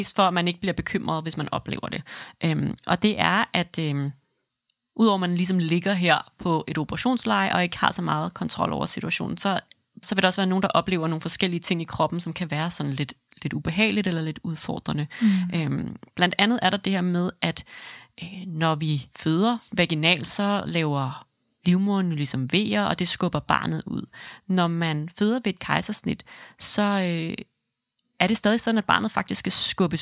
mest for, at man ikke bliver bekymret, hvis man oplever det. Øhm, og det er, at øhm, udover man ligesom ligger her på et operationsleje og ikke har så meget kontrol over situationen, så, så vil der også være nogen, der oplever nogle forskellige ting i kroppen, som kan være sådan lidt, lidt ubehageligt eller lidt udfordrende. Mm. Øhm, blandt andet er der det her med, at øh, når vi føder vaginalt, så laver livmoderen ligesom vejer, og det skubber barnet ud. Når man føder ved et kejsersnit, så... Øh, er det stadig sådan, at barnet faktisk skal skubbes